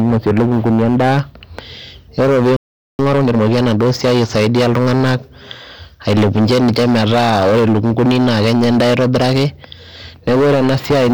ninosie lukung'uni endaa, yiolo piing'oru netumoki enaduo siai aisadia iltung'anak ailepunye ninje metaa ore lukung'uni naake enya endaa aitobiraki. Neeku ore ena siai